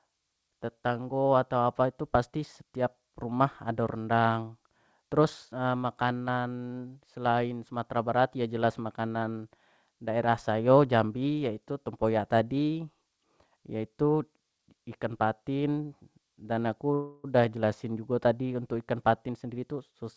tetanggo atau apa iyu setiap rumah tu ado rendang, tersu makanan selain suamtera barat, yo jelas makanan daerah ayo jambi yaitu tempoyak tadi yaitu ikan patin dan aku jelas kan jugo tadi ikan patin tu